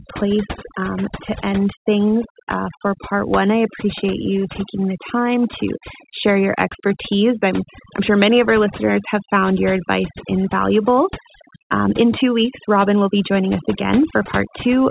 place um, to end things uh, for part one. I appreciate you taking the time to share your expertise. I'm, I'm sure many of our listeners have found your advice invaluable. Um, in two weeks, Robin will be joining us again for part two